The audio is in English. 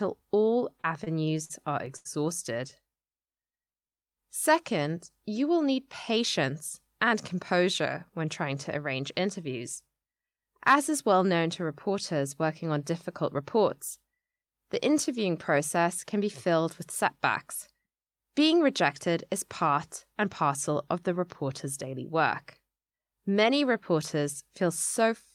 all avenues are exhausted. Second, you will need patience and composure when trying to arrange interviews. As is well known to reporters working on difficult reports, the interviewing process can be filled with setbacks, being rejected is part and parcel of the reporter's daily work. Many reporters feel so